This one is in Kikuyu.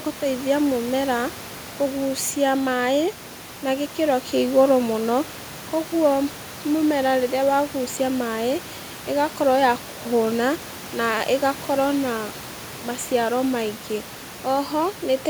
gũteithia mũmera kũgucia maaĩ na gĩkĩro kĩa igũrũ mũno. Kogwo mũmera rĩrĩa wagucia maaĩ, ĩgakorwo ya kũhũna, na ĩgakorwo na maciaro maingĩ. Oho, nĩ